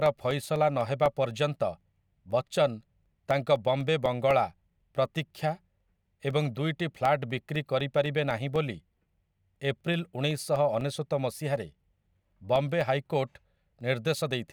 ଫଇସଲା ନହେବା ପର୍ଯ୍ୟନ୍ତ ବଚ୍ଚନ ତାଙ୍କ ବମ୍ବେ ବଙ୍ଗଳା 'ପ୍ରତୀକ୍ଷା' ଏବଂ ଦୁଇଟି ଫ୍ଲାଟ ବିକ୍ରି କରିପାରିବେ ନାହିଁ ବୋଲି, ଏପ୍ରିଲ ଉଣେଇଶଶହ ଅନେଶତ ମସିହାରେ ବମ୍ବେ ହାଇକୋର୍ଟ ନିର୍ଦ୍ଦେଶ ଦେଇଥିଲେ